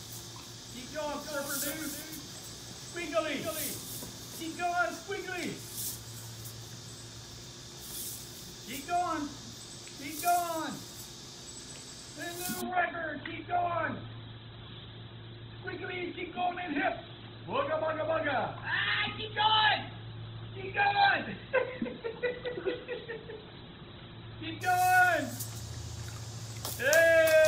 server, dude. Squiggly. Keep going, Squiggly. Keep going. Keep going. The new record. Keep going. Squiggly, keep going and hip.